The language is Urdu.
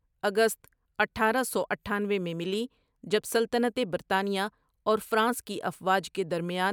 اگست اٹھارہ سو اٹھانوی میں ملی جب سلطنت برطانیہ اور فرانس کی افواج کے درمیان